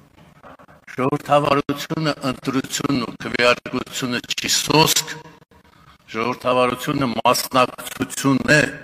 Ժողովրդավարությունը ընտրությունն ու քվեարկությունը չի սոսկ։ Ժողովրդավարությունը մասնակցություն է։